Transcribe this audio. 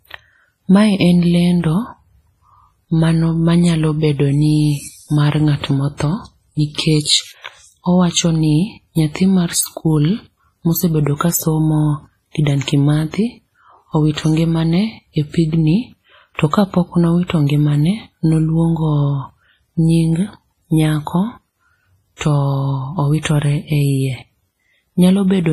Mae en lendo mano manyalo bedo ni mar ng'at motho, nikech owacho ni nyathi mar skul mosebedo ka somo Dedan Kimathi, owito ngimane e pigni. To kapok nowito ngimane noluongo nying nyako to owitore e iye. Nyalo bedo